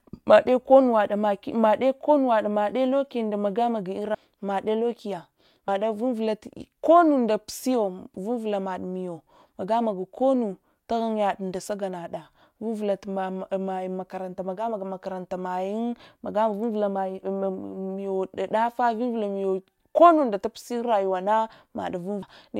maɗɗe konnuwaɗɗa maɗɗe lacky yunda maga magi madde rivula ronnnuw pusiyo vivula maɗmiyo magimaga konnu ndasagangada, vivula mayun tu makaranta magamagayuntu makaranta, vwula mayun daffali, vwule miyo konnunda tukisiyi intayuwana mad vivulah